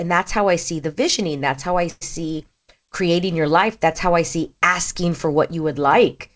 And that's how I see the visioning. That's how I see creating your life. That's how I see asking for what you would like.